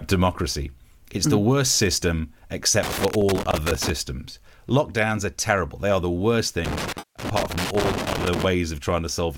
democracy. It's the mm. worst system except for all other systems. Lockdowns are terrible. They are the worst things apart from all other ways of trying to solve